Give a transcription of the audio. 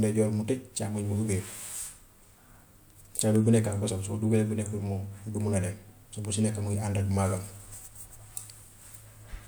ndeyjoor mu tëj càmmoñ mu ubbeeku. Caabi bu nekk ak bosam soo duggee bu nekkut moom du mun a dem si bu si nekk muy ànd ak malom.